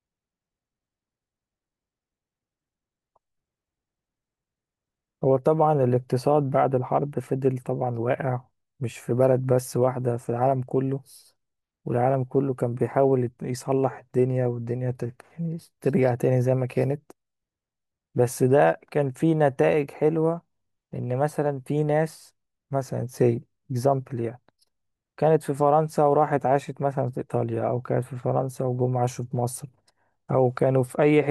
هو طبعا الاقتصاد بعد الحرب فضل طبعا واقع مش في بلد بس واحدة في العالم كله والعالم كله كان بيحاول يت- يصلح الدنيا والدنيا تر- يعني ترجع تاني زي ما كانت بس ده كان فيه نتائج حلوة إن مثلا في ناس مثلا say example يعني كانت في فرنسا وراحت عاشت مثلا في إيطاليا أو كانت في فرنسا وجم عاشوا في مصر أو كانوا في أي